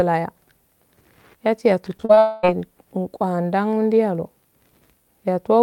laya yatu yatu twaye na waddan ndiyalu yatu